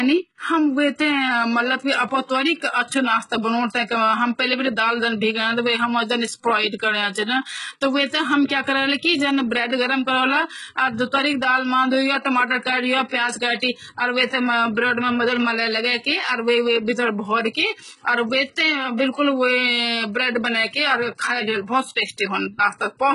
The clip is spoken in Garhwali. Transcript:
का पोषण बदल्दो छ। जन की, उबाल्दो मा कुछ विटामिन पानी मा चली जांदन, ज्यादातर विटामिन सी और बी समूह। भूज्जण-तलण मा तेल बढ़ि जांदो, जो कि कैलोरी बढ़ौंदो। भाप मा पकायू या हल्को भूज्जूं पोषण बचय की रखदु